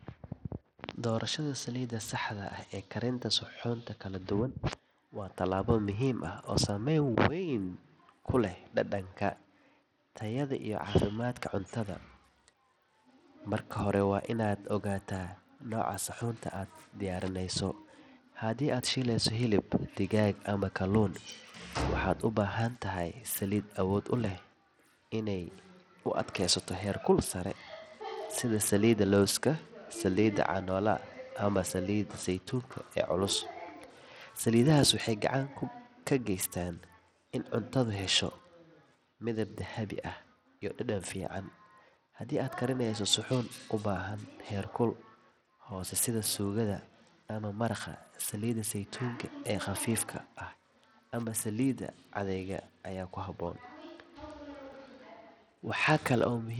Dorashada saliida saxda waa tilaabo muhiim ah, tayada iyo cafimaadka cunada, hadii aad shileyso digaag ama hilib waxaad ubahan tahay saliid awood uleh inaay u adkeesato heer kul sare, waxeey gacan ka geestaan inaay yelato dadan fican, waxaa kale oo